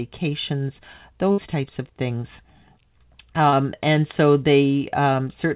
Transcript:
vacations, those types of things. Um, and so they um, certainly